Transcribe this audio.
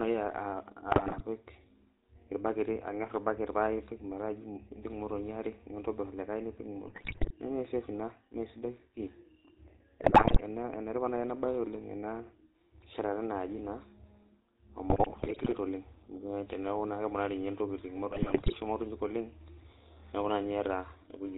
nai apik irbaketi ang'er orbaket pa ipik metaa ji ejing imotonyi are, nintobir olikae nipik, neme safe ina mesidai pi. Enetipat nai enabae oleng ena shetata enaaji naa, amu ekiret oleng. Teneeku na keponari intokiting imotonyi amu keisho imotonyik oleng, neeku naa nye yata ewueji